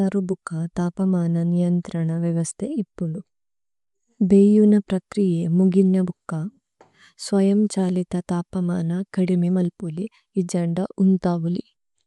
ബുക തപമനന് വിഅന്ത്രന വേവസ്തേ ഇപുദു। ഭേഇഉ ന പ്രക്രിയേ മുഗിന ബുക സ്വയമ് ഛലിത തപമന കദേമേ മല്പുലി ഇജന്ദ ഉന്തവലി।